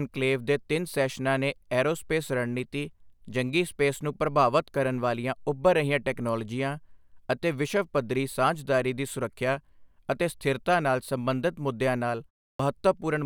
conclave ਦੇ ਤਿੰਨ ਸੈਸ਼ਨਾਂ ਨੇ ਐਰੋਸਪੇਸ ਰਣਨੀਤੀ, ਜੰਗੀ ਸਪੇਸ ਨੂੰ ਪ੍ਰਭਾਵਤ ਕਰਨ ਵਾਲੀਆਂ ਉੱਭਰ ਰਹੀਆਂ ਟੈਕਨੋਲੋਜੀਆਂ ਅਤੇ ਵਿਸ਼ਵ ਪੱਧਰੀ ਸਾਂਝਦਾਰੀ ਦੀ ਸੁਰੱਖਿਆ ਅਤੇ ਸਥਿਰਤਾ ਨਾਲ ਸੰਬੰਧਤ ਮੁੱਦਿਆਂ ਨਾਲ ਮਹੱਤਵਪੂਰਨ